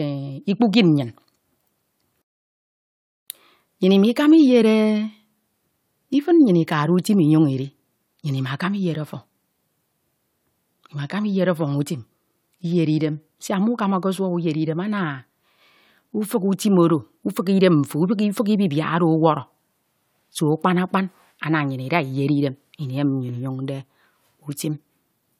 ikpukid, nnyin imakama iyede ifin nnyin ikade utim inyoñ idi, nnyin imakama iyed ọfọñ utim, iyed idem, siak mukamake shọp uyed idem, ana ufik utim oro, ufik idem unfo, ufik ibibiak oro oworo, so akpan akpan ana nnyin ida e iyed idem ini emi nnyin inyonde utim